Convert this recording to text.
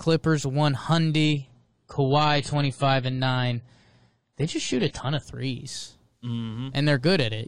Clippers 100, Kawhi 25 and 9. They just shoot a ton of 3s mm-hmm. And they're good at it.